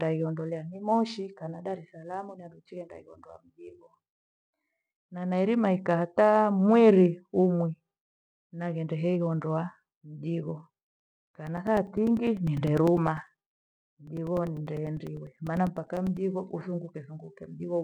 iyondolea ni moshi kana Darisalamu nandu chighenda igondoa mthigo. Na nairima ikaha hata mweri umwi naghende hegiondoa mthigo. Kana thatingi nenderuma ndivo ndehendiwe maana mpaka mthigoo udhunguke dhunguke mthigo